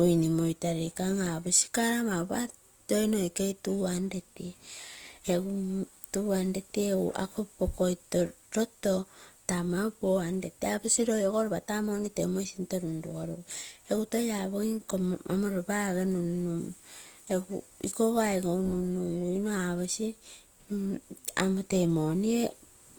buin moi taki kamo mauropa ear loi noikei two hundred egu ako tatoo ito natoo taa mau four hundred kina aposi loi ogo taa mau money teumoi intoko runrugolugoi, egu loi apogim kamo ropa apem num num. Ikogo aigou nun nunguino aposi amotee money ee